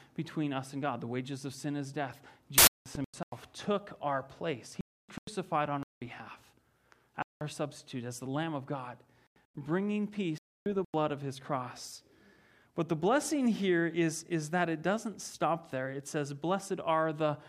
between us and God. The wages of sin is death. himself took our place, he crucified on behalf as our substitute, as the Lamb of God, bringing peace blood of his cross. But the blessing here is, is that it doesn't stop there. It says, Blessed are the